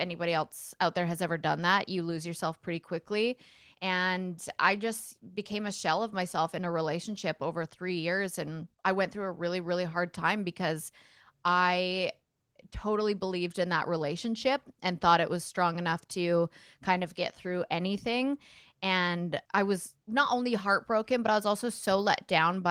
anybody else out there has ever done that, you lose yourself pretty quickly. And I just became a shell of myself in a relationship over three years. And I went through a really, really hard time because I totally believed in that relationship and thought it was strong enough to kind of get through anything. And I was not only heartbroken, but I was also so let down